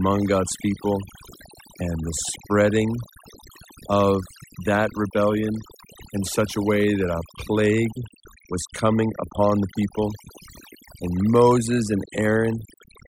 among God's people and the spreading of that rebellion in such a way that a plague was coming upon the people. And Moses and Aaron